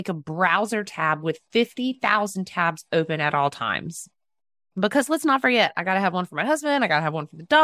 a browser tab with 50,000 tabs open at all times. Because let's not forget, I got to have one for my husband. I got to have one for the